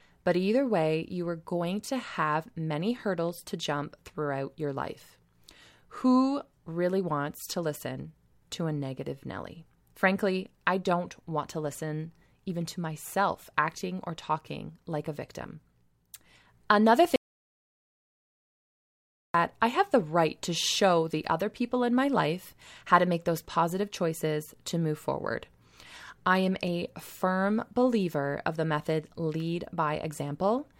but either way, you are going to have many hurdles to jump throughout your life. Who really wants to listen to a negative Nelly? Frankly, I don't want to listen even to myself acting or talking like a victim. Another thing that I have the right to show the other people in my life how to make those positive choices to move forward. I am a firm believer of the method lead by example,